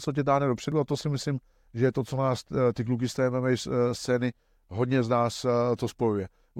co tě táhne dopředu a to si myslím, že je to, co nás eh, ty kluky z té MMA eh, scény hodně z nás eh, to spojuje.